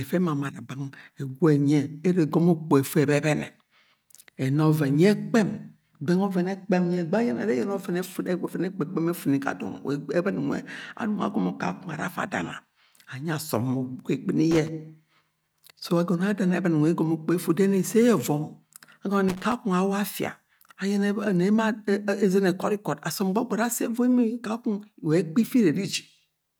efe emamara bang egwu enyie ere egomo ukpuga efu ebebene, ena oven ye ekpem beng oven ekpem ye egbe ayene are oven ekpekpem efu ni ga dong wa ebin nwe anong agomo kakong ara afa adana anyi asom ukpuga egini ye so egono ye adana ebin nwe egomo ukpuga efu then ise ye evom agono ni kakong awa afia ayene ezen ekorikod asom gbogbori ashi evoi emo, kakong wa ekpa ifi ire iri iji